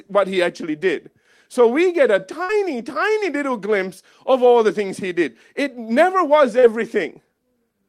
what he actually did. So we get a tiny, tiny little glimpse of all the things he did. It never was everything.